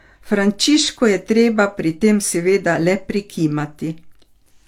Frančišku je treba pri tem seveda le prikimati.